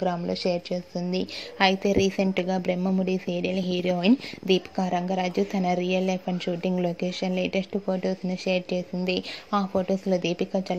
ఇన్స్టాగ్రామ్లో షేర్ చేస్తుంది అయితే రీసెంట్గా బ్రహ్మముడి సీరియల్ హీరోయిన్ దీపికా రంగరాజు తన real life and shooting location latest ఫొటోస్ను షేర్ చేసింది ఆ ఫొటోస్లో దీపిక చాలా